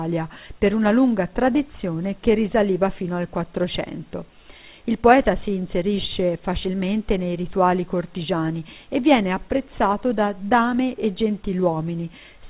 per una lunga tradizione che risaliva fino al Quattrocento. Il poeta si inserisce facilmente nei rituali cortigiani e viene apprezzato da dame e gentiluomini,